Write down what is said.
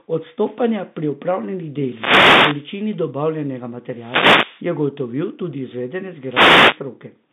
Odstopanja pri opravljenih delih in količini dobavljenega materiala je ugotovil tudi izvedenec gradbene stroke.